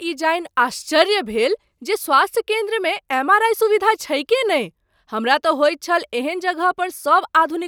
ई जानि आश्चर्य भेल जे स्वास्थ्य केन्द्रमे एम.आर.आइ. सुविधा छैके नहि। हमरा तँ होइत छल एहन जगह पर सब आधुनिक